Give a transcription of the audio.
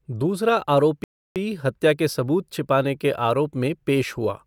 दूसरा आरोपी हत्या के सबूत छिपाने के आरोप में पेश हुआ।